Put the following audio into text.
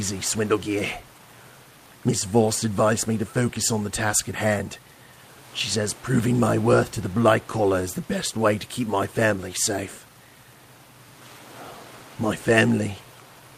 easy, Swindlegear. Miss Voss advised me to focus on the task at hand. She says proving my worth to the Blightcaller collar is the best way to keep my family safe. My family.